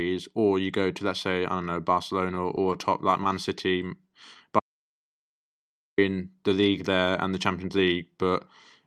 or you go to let's say I don't know Barcelona or, or top like Man City, win the league there and the Champions League, but